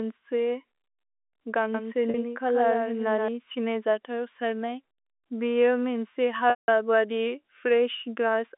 मुन्से गन्सेनि कलार् ननि सिने जातर् उसने। भियो मुन्से हाग्र ब्वदि फ्रेश् ग्रस्स्